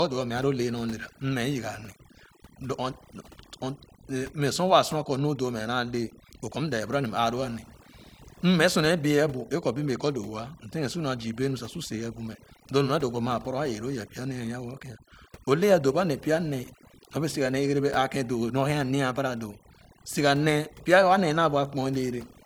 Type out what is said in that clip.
doo mɛ alo le nyor lera m mɛ yoga ne lo m me sor waa sua kɔ nu o doo wo m sighe su mu zii bee nor su seya bu mɛ lo nu nyor a doo kɔ maa poro a é loo ye pya nee nwa-oh anza kèn o le a doba ne pya nee nyor bee siga ɛrebe aakèn doo kèn a nya abara doo soga nee bee ɛgere